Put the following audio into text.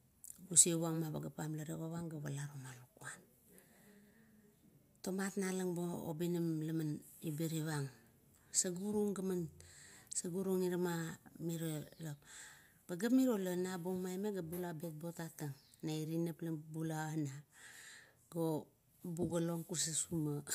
Usiau vang ma pageap pang ga pala roma laialan. Tomat na alang la ibirivang saguru gama suguru irama miro eap: pageap mirie la nabung maime gabula bet buong ta tang, nairanap labula ara, gobugolong kasusuma.